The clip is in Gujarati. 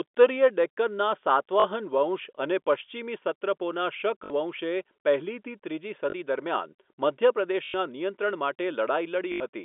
ઉત્તરીય ડેક્કનના સાતવાહન વંશ અને પશ્ચિમી સત્રપોના શક વંશે પહેલીથી ત્રીજી સદી દરમિયાન મધ્યપ્રદેશના નિયંત્રણ માટે લડાઈ લડી હતી.